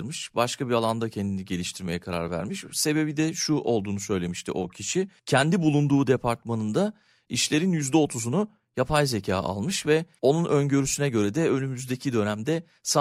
Başka bir alanda kendini geliştirmeye karar vermiş. Sebebi de şu olduğunu söylemişti o kişi. Kendi bulunduğu departmanında işlerin %30'unu yapay zeka almış ve onun öngörüsüne göre de önümüzdeki dönemde